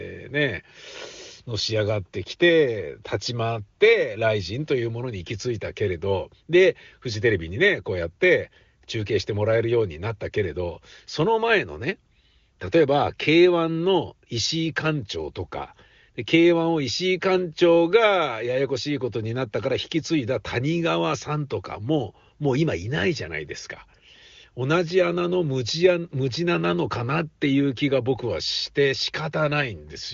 ー、ね、のし上がってきて、立ち回って、雷神というものに行き着いたけれど、で、フジテレビにね、こうやって中継してもらえるようになったけれど、その前のね、例えば、K1 の石井館長とか、K1 を石井館長がややこしいことになったから引き継いだ谷川さんとかも、もう今いないじゃないですか。同じ穴の無地穴、無地なのかなっていう気が僕はして仕方ないんです